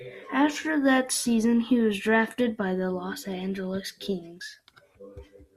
After that season he was drafted by the Los Angeles Kings.